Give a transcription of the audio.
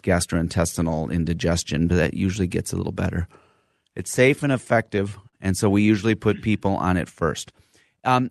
gastrointestinal indigestion, but that usually gets a little better. It's safe and effective, and so we usually put people on it first. Um,